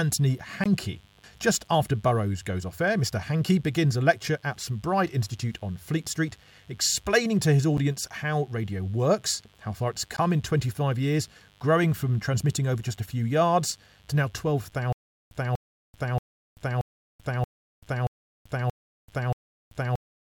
Anthony Hankey. Just after Burrows goes off air, Mr. Hankey begins a lecture at St Bride Institute on Fleet Street, explaining to his audience how radio works, how far it's come in 25 years, growing from transmitting over just a few yards to now 12,000